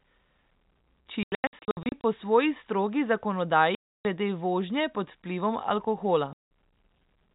Čile slovi po svoji strogi zakonodaji glede vožnje pod vplivom alkohola.